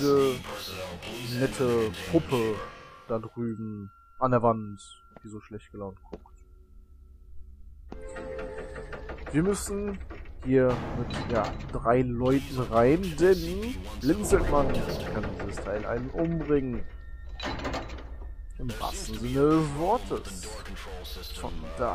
diese nette Puppe da drüben an der Wand, die so schlecht gelaunt guckt. Wir müssen hier mit ja, drei Leuten rein, denn blinzelt Blinzelmann kann dieses Teil einen umbringen. Im wahrsten Sinne des Wortes. Von